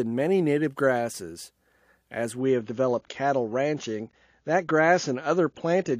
in many native grasses. As we have developed cattle ranching, that grass and other planted